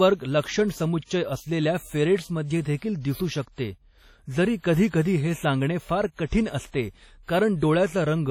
लक्षणसमुच्चय असलेल्या फेरेट्समध्ये देखील दिसू शकते, जरी कधीकधी हे सांगणे फार कठीण असते कारण डोळ्याचा रंग